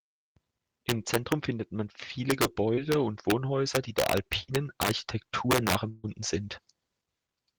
Im Zentrum findet man viele Gebäude und Wohnhäuser, die der alpinen Architektur nachempfunden sind.